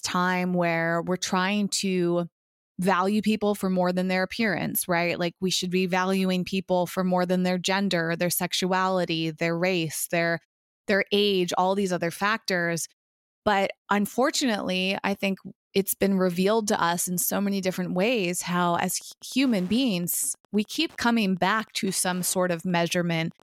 time where we're trying to value people for more than their appearance, right? Like we should be valuing people for more than their gender, their sexuality, their race, their their age, all these other factors. But unfortunately, I think it's been revealed to us in so many different ways how as human beings, we keep coming back to some sort of measurement